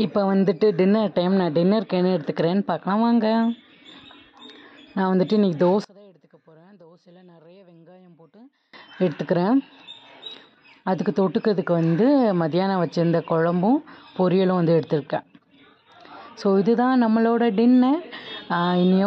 இப்போ வந்துட்டு dinner time நான் டின்னருக்கு என்ன எடுத்துக்கிறேன்னு பார்க்கலாம் வாங்க நான் வந்துட்டு இன்றைக்கி தோசை தான் எடுத்துக்க போகிறேன் தோசையில் நிறைய வெங்காயம் போட்டு எடுத்துக்கிறேன் அதுக்கு தொட்டுக்கிறதுக்கு வந்து மதியானம் வச்சுருந்த குழம்பும் பொரியலும் வந்து எடுத்துருக்கேன் ஸோ இதுதான் நம்மளோட டின்னர் இன்னையோட